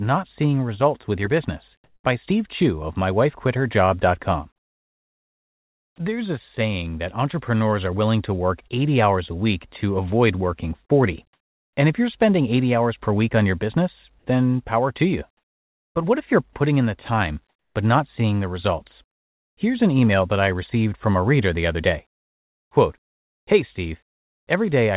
not seeing results with your business by Steve Chou of mywifequitherjob.com. There's a saying that entrepreneurs are willing to work 80 hours a week to avoid working 40. And if you're spending 80 hours per week on your business, then power to you. But what if you're putting in the time, but not seeing the results. Here's an email that I received from a reader the other day. Quote, Hey Steve, every day I